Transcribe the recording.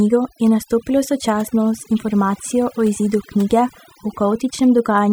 knjigo je nastopilo sočasno z informacijo o izidu knjige o kaotičnem dogajanju